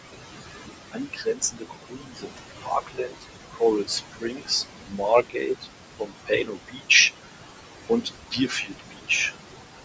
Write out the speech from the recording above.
Angrenzende Kommunen sind Parkland, Coral Springs, Margate, Pompano Beach und Deerfield Beach.